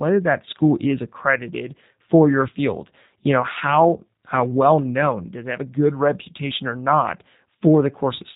whether that school is accredited for your field. You know, how how well known, does it have a good reputation or not for the course of